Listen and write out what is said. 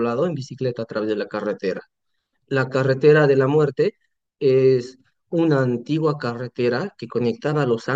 en bicicleta a través de la carretera. La carretera de la muerte es una antigua carretera que conectaba los